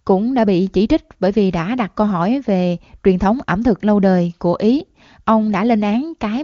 cũng đã bị chỉ trích bởi vì đã đặt câu hỏi về truyền thống ẩm thực lâu đời của Ý. Ông đã lên án cái